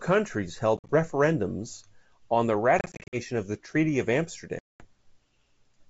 countries held referendums on the ratification of the treaty of Amsterdam.